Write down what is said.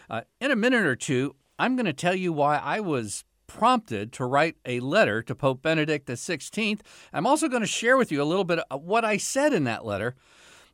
Uh, in a minute or two, I'm going to tell you why I was prompted to write a letter to Pope Benedict XVI. I'm also going to share with you a little bit of what I said in that letter.